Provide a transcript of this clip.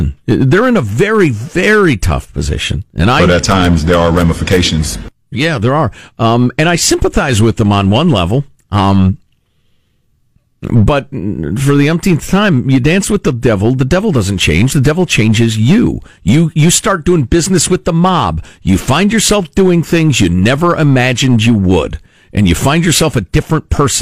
They're in a very, very tough position, and I. But at times there are ramifications. Yeah, there are, um, and I sympathize with them on one level. Um, but for the umpteenth time, you dance with the devil. The devil doesn't change. The devil changes you. You you start doing business with the mob. You find yourself doing things you never imagined you would, and you find yourself a different person